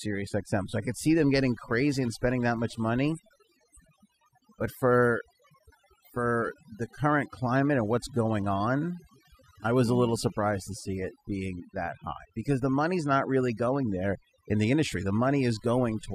XM. So I could see them getting crazy and spending that much money, but for for the current climate and what's going on, I was a little surprised to see it being that high because the money's not really going there in the industry. The money is going